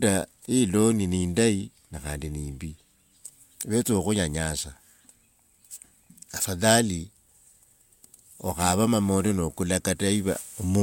ye i loan ne indayi khandi ni imbi. Vetsa okhu nyanyasa. Afadhali okhave mamondo nokula kata iva